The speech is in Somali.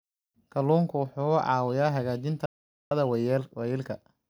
Kalluunku wuxuu caawiyaa hagaajinta nafaqada waayeelka.